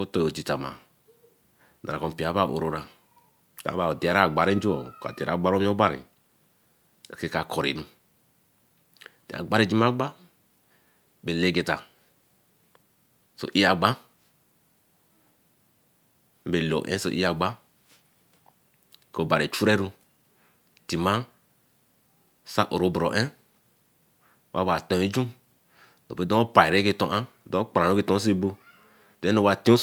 cotoye titama jerunwe mpioba orora de ba dey ogbarinjo kaā dei oba owre obari ke ka curne ba banjimagba balegeta see egba ba lo sojuragba ko obari Chureyu jima sobo berene aba tenju bere beren oparenwu re ton sebo than owa trenso